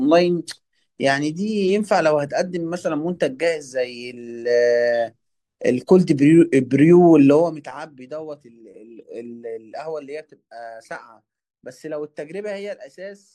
والأونلاين يعني دي ينفع لو هتقدم مثلا منتج جاهز زي ال- آه، الكولد بريو بريو اللي هو متعبي دوت ال- ال- ال- القهوة اللي هي بتبقى ساقعة بس لو التجربة هي الأساس